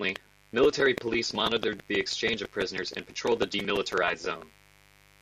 Military Police monitored the exchange of prisoners and patrolled the demilitarized zone.